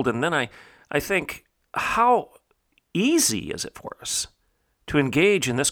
And then I, I think, how easy is it for us to engage in this